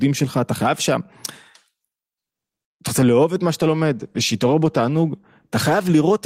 שלך, אתה חייב שם, אתה רוצה לאהוב את מה שאתה לומד, ושיתעורר בו תענוג, אתה חייב לראות